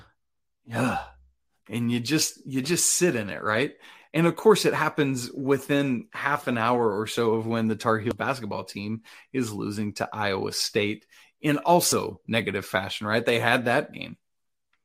Yeah. And you just you just sit in it, right? And of course it happens within half an hour or so of when the Tar Heels basketball team is losing to Iowa State in also negative fashion, right? They had that game